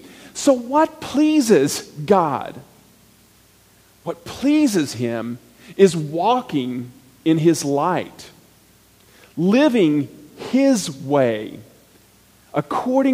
So, what pleases God? What pleases Him is walking in His light, living His way according